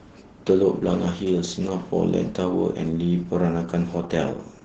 Telok Blangah Hill Singapore Land Tower and Le Peranakan Hotel